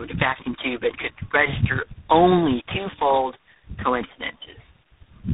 vacuum tube and could register only twofold coincidences.